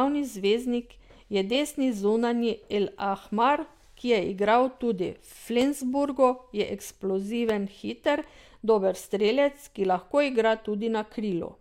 glavni zvezdnik je desni zunanji El Ahmar, ki je igral tudi v Flensburgu, je eksploziven hiter, dober strelec, ki lahko igra tudi na krilu.